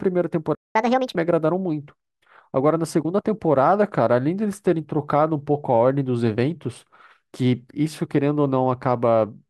primeira temporada realmente me agradaram muito. Agora na segunda temporada, cara, além deles terem trocado um pouco a ordem dos eventos, que isso, querendo ou não, acaba